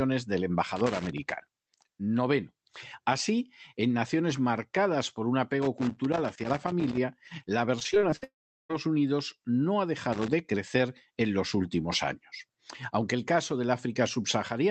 del embajador americano. Noveno. Así, en naciones marcadas por un apego cultural hacia la familia, la aversión hacia Unidos no ha dejado de crecer en los últimos años. Aunque el caso del África subsahariana,